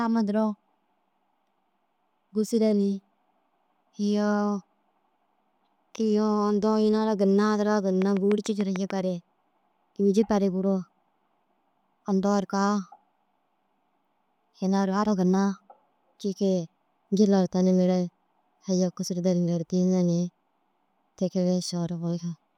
amma duro busire ni iyoo iyoo undoo ina ara hadira ginna gurci cikire jika ri nci karu giroo undoo are kaa ina ara ginna ciki jilla ru tani mere ojob kisirde ni lerjine ni ti keege inšalla.